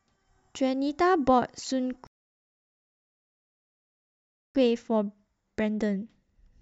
Juanita bought Soon Kway For Branden